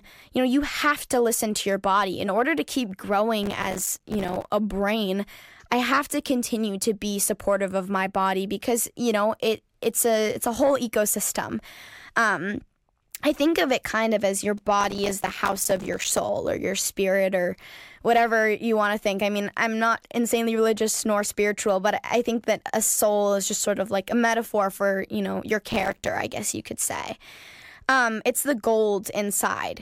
you know, you have to listen to your body. In order to keep growing as, you know, a brain, I have to continue to be supportive of my body because, you know, it it's a it's a whole ecosystem. Um I think of it kind of as your body is the house of your soul or your spirit or whatever you want to think. I mean, I'm not insanely religious nor spiritual, but I think that a soul is just sort of like a metaphor for, you know, your character, I guess you could say. Um, it's the gold inside,